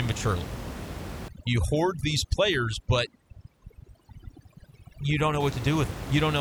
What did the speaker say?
prematurely. You hoard these players, but you don't know what to do with them. You don't know